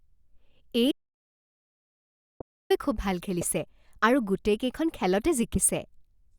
এই খুব ভাল খেলিছে আৰু গোটেইকেইখন খেলতে জিকিছে।